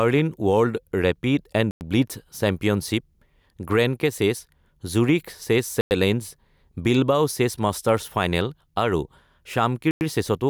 Berlin world rapid and blitz championship, Grenke chess, Zurich chess challenge, Bilbao chess masters final আৰু Shamkir চেচতো